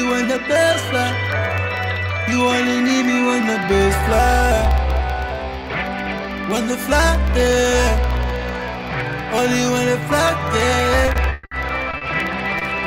when the best fly. You only need me when the birds fly. When they fly, yeah. Only when they fly, yeah. When